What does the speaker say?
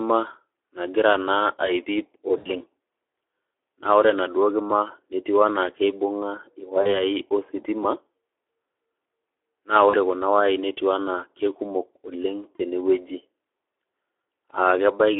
nagira naa aipyip Na ore enaduo kima netiu enaa keibung'a iwayai ositima, naa ore kuna wayai netiu enaa kekumok oleng tenewueji. Ah kebaiki